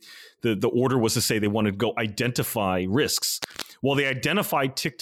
the, the order was to say they wanted to go identify risks. Well, they identified